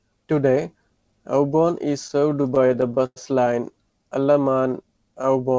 Today, Aubonne is served by the bus line Allaman - Aubonne